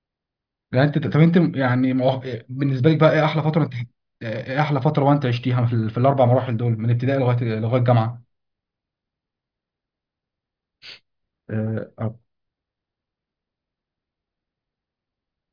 يعني انت طب انت يعني مع- بالنسبة لك بقى ايه احلى فترة انت ايه احلى فترة وانت عشتيها في, ال- في الاربع مراحل دول من ابتدائي لغاية لغاية الجامعة اه، اه،